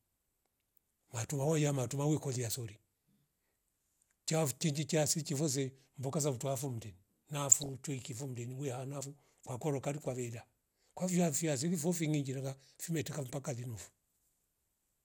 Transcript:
matuwa hoya yatuma wukolia sori. Chav chinjinji sichi vose mboka za vutwvo mnde na futwekivo mndeni huya navo kwakoro kali kwaveila kwa viavia zilizo fingiri chirika fimetuka mpaka linufo